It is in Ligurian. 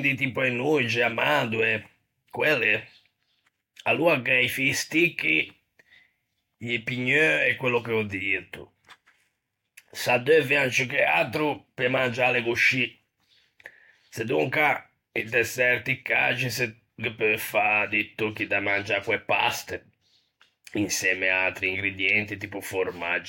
tipo e noxe, amandoe, quelle? Aloa gh'é i fisticchi, i pigneu e quello che ò dito; s'addeuvian ciù che atro pe mangiâle coscì, sedonca inte çerti caxi se ghe peu fâ di tocchi da mangiâ co-e paste, insemme à atri ingredienti, tipo o formaggio.